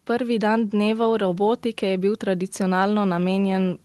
Prvi dan Dnevov robotike je bil tradicionalno namenjen